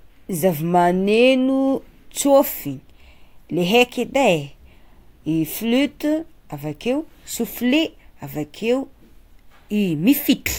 Zavamaneno tsôfiny le heky edy e: flute, avakeo soufle, avakeo